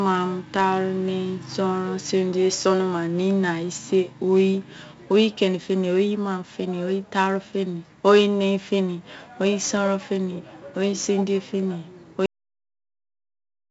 mamu farm nil suru sin- dia, su no ma, nigina, isie kgin, oyin kene fini, oyjn mana fimi, oyin faru fini oyi nile fini, oyi suru fini, oyin sundia fini. oyi